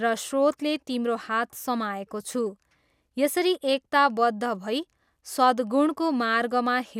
र श्रोतले तिम्रो हात समाएको छु, यसरी एकताबद्ध भई सद्गुणको मार्गमा